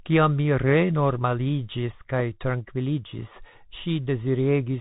Kiam mi renormaliĝis kaj trankviliĝis, ŝi deziregis